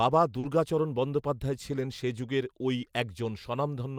বাবা দুর্গাচরণ বন্দ্যোপাধ্যায় ছিলেন সেযুগেরঐ একজন স্বনামধন্য